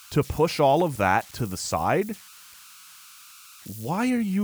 to push all of that to the side, why are